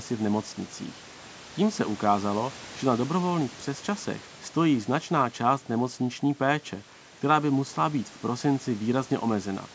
v nemocnicích. Tím se ukázalo, že na dobrovolných přesčasech stojí značná část nemocniční péče, která by musela být v prosinci výrazně omezena.